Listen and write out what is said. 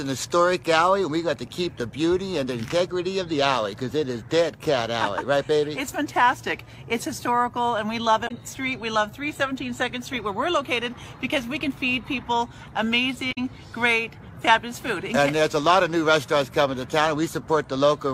is an historic alley, and we got to keep the beauty and the integrity of the alley because it is Dead Cat Alley, right, baby? it's fantastic. It's historical, and we love 2nd Street. We love 317 2nd Street, where we're located, because we can feed people amazing, great, fabulous food. And, and there's a lot of new restaurants coming to town. We support the local